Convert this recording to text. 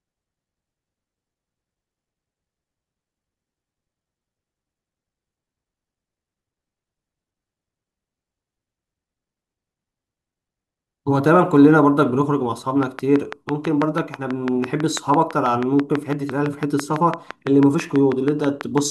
هو تقريبا كلنا برضك بنخرج مع اصحابنا كتير ممكن برضك احنا بنحب الصحاب اكتر عن ممكن في حته الاهل في حته السفر اللي مفيش قيود اللي انت تبص